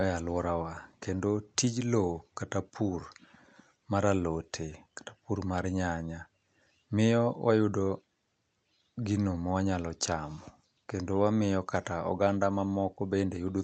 e alworawa, kendo tij lowo kata pur mar alote, kata pur mar nyany, miyo wayudo gino ma wanyalo chamo. Kendo wamiyo kata oganda mamoko bende yudo